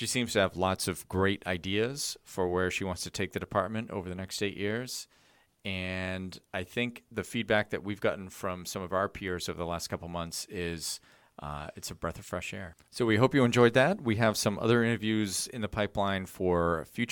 seems to have lots of great ideas for where she wants to take the department over the next eight years. And I think the feedback that we've gotten from some of our peers over the last couple months is uh, it's a breath of fresh air. So we hope you enjoyed that. We have some other interviews in the pipeline for future